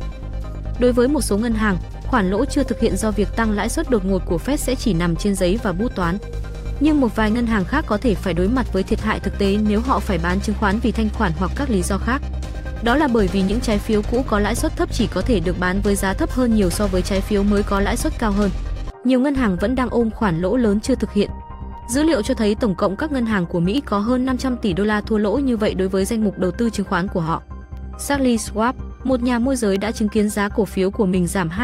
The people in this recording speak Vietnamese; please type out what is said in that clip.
Đối với một số ngân hàng, khoản lỗ chưa thực hiện do việc tăng lãi suất đột ngột của Fed sẽ chỉ nằm trên giấy và bút toán. Nhưng một vài ngân hàng khác có thể phải đối mặt với thiệt hại thực tế nếu họ phải bán chứng khoán vì thanh khoản hoặc các lý do khác. Đó là bởi vì những trái phiếu cũ có lãi suất thấp chỉ có thể được bán với giá thấp hơn nhiều so với trái phiếu mới có lãi suất cao hơn. Nhiều ngân hàng vẫn đang ôm khoản lỗ lớn chưa thực hiện Dữ liệu cho thấy tổng cộng các ngân hàng của Mỹ có hơn 500 tỷ đô la thua lỗ như vậy đối với danh mục đầu tư chứng khoán của họ. Charlie Schwab, một nhà môi giới đã chứng kiến giá cổ phiếu của mình giảm 2